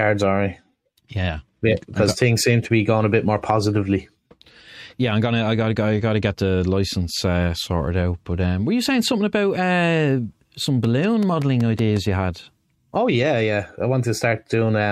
cards, are Yeah, yeah, because got, things seem to be going a bit more positively. Yeah, I'm gonna. I gotta. I gotta get the license uh, sorted out. But um, were you saying something about uh, some balloon modeling ideas you had? Oh yeah, yeah. I want to start doing.